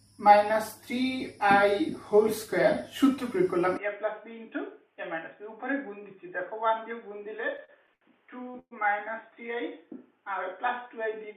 minus three i whole square সূত্র প্রয়োগ করলাম a plus b into a minus p উপরে গুণ দিচ্ছি দেখো ওয়ান দিয়ে গুণ দিলে টু মাইনাস থ্রি আই আর প্লাস টু আই দিয়ে গুণ দিলে